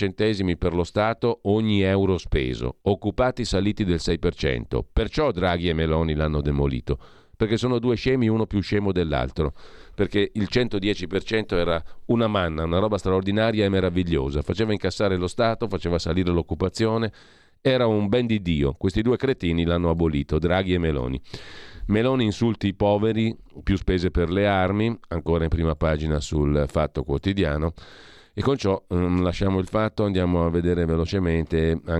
centesimi per lo Stato ogni euro speso, occupati saliti del 6%. Perciò Draghi e Meloni l'hanno demolito, perché sono due scemi, uno più scemo dell'altro, perché il 110% era una manna, una roba straordinaria e meravigliosa, faceva incassare lo Stato, faceva salire l'occupazione, era un ben di Dio. Questi due cretini l'hanno abolito, Draghi e Meloni. Meloni insulti i poveri, più spese per le armi, ancora in prima pagina sul Fatto Quotidiano. E con ciò um, lasciamo il fatto, andiamo a vedere velocemente anche